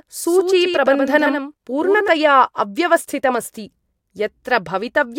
सूचीप्रबन्धनं पूर्णतया अव्यवस्थितम् अस्ति। यत्र भवितव्यं